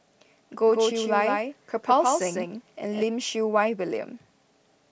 Goh Chiew Lye Kirpal Singh and Lim Siew Wai William